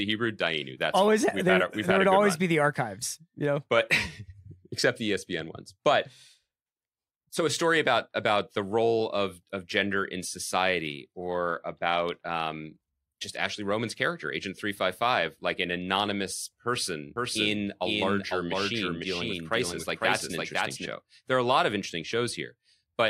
the Hebrew Dayenu. That's always we've there, had a, we've would always run. be the archives, you know. But except the ESPN ones. But so a story about about the role of of gender in society, or about um, just Ashley Romans' character, Agent Three Five Five, like an anonymous person in a larger machine dealing with crisis. Like that's an interesting show. There are a lot of interesting shows here, but